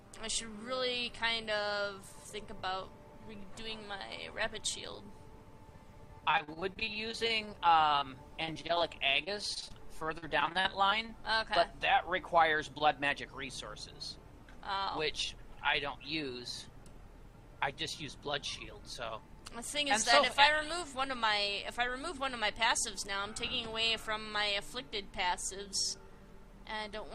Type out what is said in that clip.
I should really kind of think about redoing my rapid shield. I would be using um, Angelic Aegis further down that line. Okay. But that requires blood magic resources, oh. which I don't use. I just use blood shield, so. The thing is and that so, if I remove one of my if I remove one of my passives now, I'm taking away from my afflicted passives. And I don't